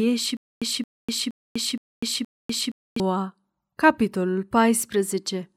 și doua, capitolul 14.